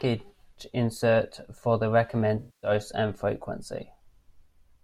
insert for the recommended dose and frequency.